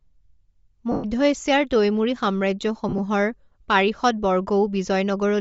মধ্য এছিয়াৰ তৈমুৰি সাম্ৰাজ্যসমূহৰ পাৰিষদবৰ্গও বিজয়নগৰলৈ